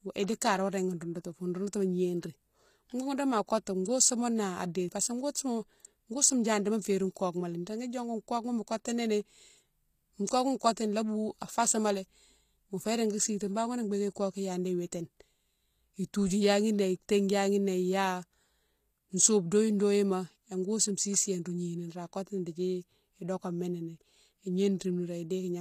Idi kare wo régui roundoutou fou roundoutouma gnéri, boughoune dou ma kotou goustou moune na déye, parce que goustouma, goustouma djadima férine kokouma lé, régui diongoni kokouma mo kotoughi ni, kokou mo kotou la bou afasamalé mo fé régui siti bane ghounné bigué ikoke yadé witine, itoudjou yadi dé, itingue yadi né iya, soube douine douine ma ya goustou si siya nro gnini ni nr a kotou dékdi idoké moni ni, ignétime idi gna